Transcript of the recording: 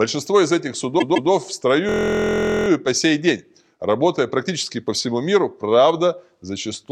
Большинство из этих судов в строю и по сей день, работая практически по всему миру, правда, зачастую